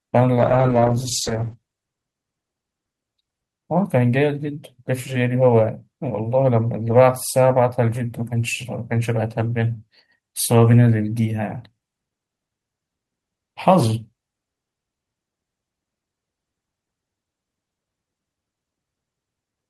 فانا اللي انا اللي عاوز الساعة اه كانت جاية لجده ما كانتش جاية لي هو يعني والله لما اللي بعت الساعة بعتها لجده ما كانش ما كانش بعتها لبنت بس هو بينا اللي لجيها يعني حظ